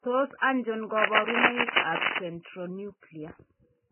Tos achon kabarutik ab Centronuclear ?